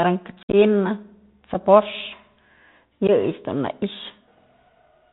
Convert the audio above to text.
naranja china, t'sebox, yëyëch dun në i'ixë.